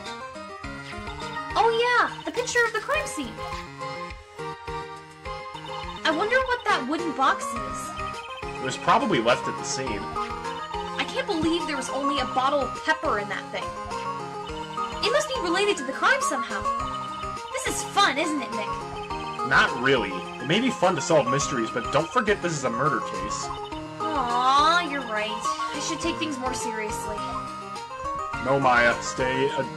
oh yeah, the picture of the crime scene. I wonder what that wooden box is. It was probably left at the scene. I can't believe there was only a bottle of pepper in that thing. It must be related to the crime somehow. This is fun, isn't it, Nick? Not really. It may be fun to solve mysteries, but don't forget this is a murder case. Aww, you're right. I should take things more seriously. No, Maya. Stay uh,